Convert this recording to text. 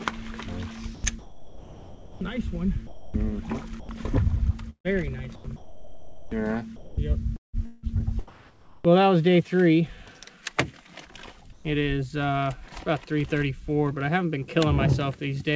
Nice. nice. one. Mm -hmm. Very nice one. Two and a half. Yep. Well, that was day three. It is uh, about 3:34, but I haven't been killing myself these